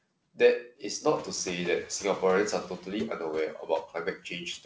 that is not to say that Singaporeans are totally unaware about climate change